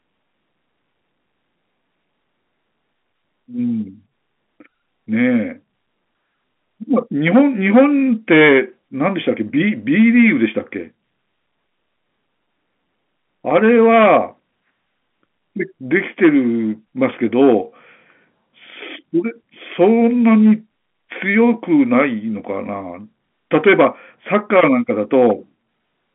うん。ねえ。ま日本、日本って、何でしたっけ ?B、B リーグでしたっけあれは、で、できてる、ますけど、それ、そんなに強くないのかな例えば、サッカーなんかだと、